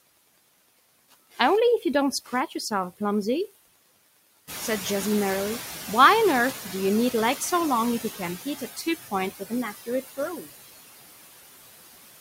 Only if you don't scratch yourself, clumsy, said Jessie merrily. Why on earth do you need legs so long if you can hit a two point with an accurate throw?